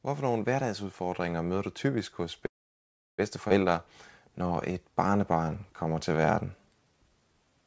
Hvorfor nogle hverdagsudfordringer møder du typisk hos bedsteforældre forældre, når et barnebarn kommer til verden?